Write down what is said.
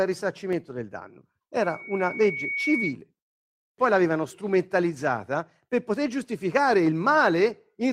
il risarcimento del danno. Era una legge civile. Poi l'avevano strumentalizzata per poter giustificare il male in